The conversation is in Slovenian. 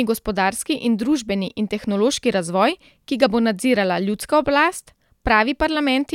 gospodarski in družbeni in tehnološki razvoj, ki ga bo nadzirala ljudska oblast, pravi parlamenti,